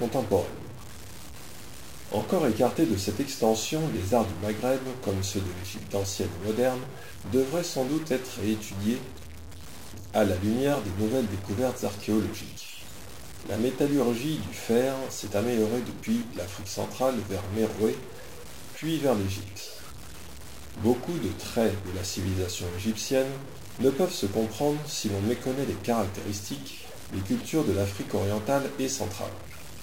contemporaine. Encore écartés de cette extension, les arts du Maghreb, comme ceux de l'Égypte ancienne et moderne, devraient sans doute être réétudiés à la lumière des nouvelles découvertes archéologiques. La métallurgie du fer s'est améliorée depuis l'Afrique centrale vers Méroé, puis vers l'Égypte. Beaucoup de traits de la civilisation égyptienne ne peuvent se comprendre si l'on méconnaît les caractéristiques des cultures de l'Afrique orientale et centrale